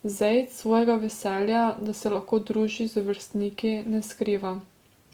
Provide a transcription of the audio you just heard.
Zejd svojega veselja, da se lahko druži z vrstniki, ne skriva.